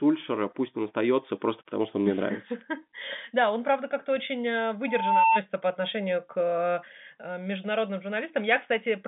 Сульшера, пусть он остается просто потому, что он мне нравится. Да, он, правда, как-то очень э, выдержанно относится по отношению к э, международным журналистам. Я, кстати,